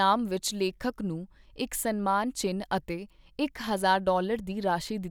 ਇਨਾਮ ਵਿਚ ਲੇਖਕ ਨੂੰ ਇਕ ਸਨਮਾਨ ਚਿੰਨ ਅਤੇ ਇਕ ਹਜ਼ਾਰ ਡਾਲਰ ਦੀ ਰਾਸ਼ੀ